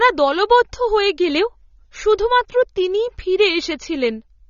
দলবদ্ধ হয়ে গেলেও শুধুমাত্র তিনিই ফিরে এসেছিলেন।